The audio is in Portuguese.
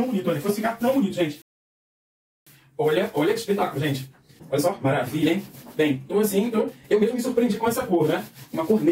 tão bonito, olha. Fosse assim, ficar tão bonito, gente. Olha, olha que espetáculo, gente. Olha só, maravilha, hein? bem. Então, assim, então, eu mesmo me surpreendi com essa cor, né? Uma cor